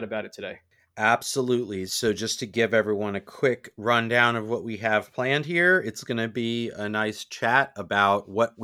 about it today. Absolutely. So, just to give everyone a quick rundown of what we have planned here, it's going to be a nice chat about what we